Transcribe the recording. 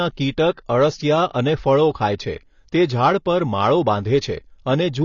કીટક અળસિયા અને ફળો ખાય છે તે ઝાડ પર માળો બાંધે છે અને